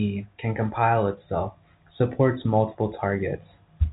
E, can compile itself, supports multiple targets.